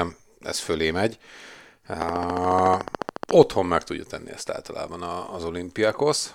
ez fölé megy. Uh, otthon meg tudja tenni ezt általában az olimpiákhoz.